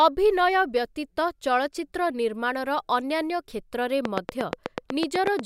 ଅଭିନୟ ବ୍ୟତୀତ ଚଳଚ୍ଚିତ୍ର ନିର୍ମାଣର ଅନ୍ୟାନ୍ୟ କ୍ଷେତ୍ରରେ ମଧ୍ୟ ନିଜର